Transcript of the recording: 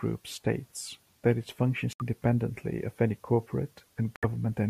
Group states that it functions independently of any corporate and government